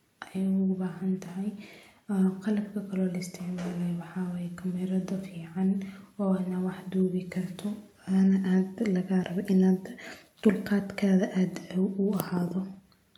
Aya ugu wacantahay qalabka la isticmaloh ee maxawaye cameeradaa fican ee wax doobi kartoh an aa lagarabah dulqatketha inu ahaathoh.